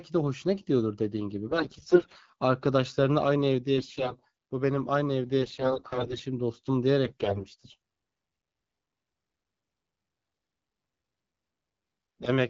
de hoşuna gidiyordur dediğin gibi. Belki sırf arkadaşlarını aynı evde yaşayan, bu benim aynı evde yaşayan kardeşim, dostum diyerek gelmiştir.